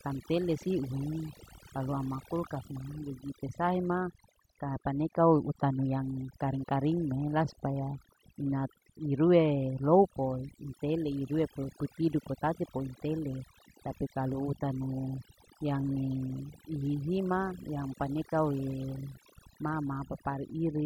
tantele siue kalu ama kulks ma jadi ite sahema kapaneka ou utanu yang karing. karing me la supaya ina at irue loupo untele irue loupo intele irue po kotidu potate po intele tapi kalu utanu yange ihihima yang paneka aue mamapapari iris